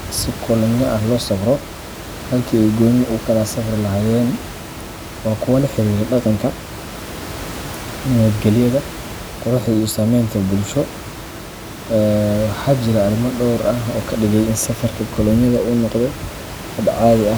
si kolonyo ah loo safro halkii ay gooni u kala safri lahaayeen waa kuwo la xiriira dhaqanka, nabadgelyada, quruxda iyo saamaynta bulsho. Waxaa jira arrimo dhowr ah oo ka dhigay in safarka kolonyada uu noqdo hab caadi